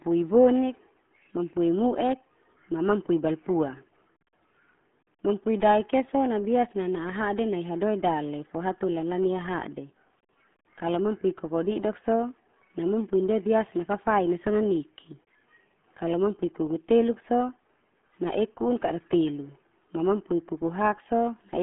mampui bonik, mampui mu'ek, ma mampui balpua. Mampui daik ia so na biasa na na'a hade nai hadoe dale fo hataholi la lanea hade. Kalau mampui kokodidok so, na mampui ndia biasa na fafain son na an eki. Kalau mampui kukuteluk so, na e ku'un kada telu, ma mampui kukuhak so na e